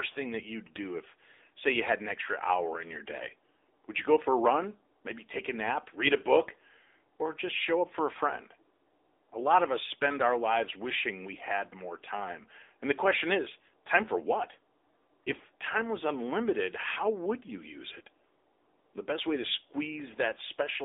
thing that you'd do if, say, you had an extra hour in your day? Would you go for a run? Maybe take a nap, read a book, or just show up for a friend? A lot of us spend our lives wishing we had more time. And the question is time for what? If time was unlimited, how would you use it? The best way to squeeze that special